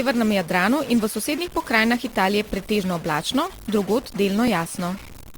severnem Jadranu in v sosednjih pokrajinah Italije pretežno oblačno, drugod delno jasno.